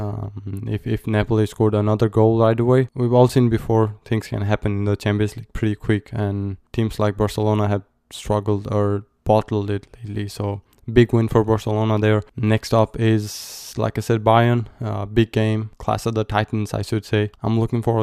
um, if if Napoli scored another goal right away, we've all seen before things can happen in the Champions League pretty quick, and teams like Barcelona have struggled or bottled it lately. So big win for Barcelona there. Next up is, like I said, Bayern. Uh, big game, class of the Titans, I should say. I'm looking forward